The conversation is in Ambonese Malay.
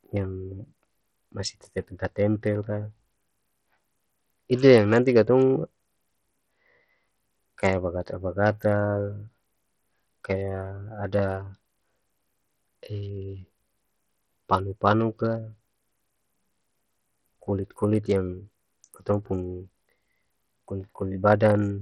yang masi tatempel-tatempel ka itu yang nanti katong kaya bagatal-bagatal kaya ad panu-panu ka kulit-kulit yang katong pung kuli-kuli badan